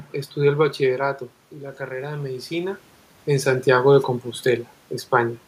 estudia el Bachillerato y la carrera de Medicina en Santiago de Compostela, España.